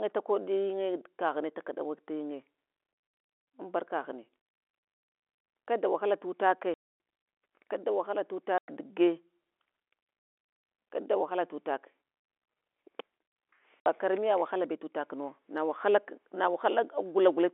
takoɗinye kagh ne takaɗa nighe, an barka ghune, kada wahala tutake, kada wahala tutak dige, kada wahala tutak bakarami ya waha abe tutuknawa,